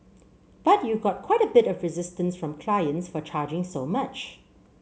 but you got quite a bit of resistance from clients for charging so much